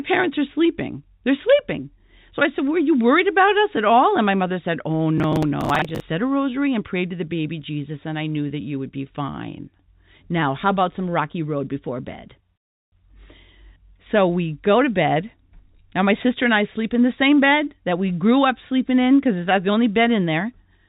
parents are sleeping. They're sleeping. So I said, Were you worried about us at all? And my mother said, Oh, no, no. I just said a rosary and prayed to the baby Jesus, and I knew that you would be fine. Now, how about some rocky road before bed? So we go to bed. Now, my sister and I sleep in the same bed that we grew up sleeping in because it's the only bed in there.